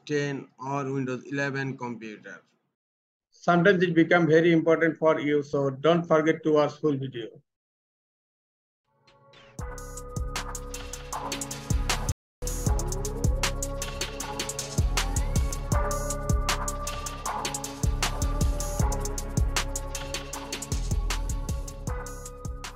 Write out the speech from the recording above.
10 or Windows 11 computer. Sometimes it becomes very important for you, so don't forget to watch full video.